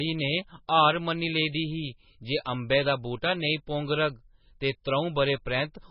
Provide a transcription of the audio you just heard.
ने हार मन्नी लेदी ही जे अंबै दा बूह्‌टा नेईं पौंगरग, ते त्र'ऊं बʼरें परैंत्त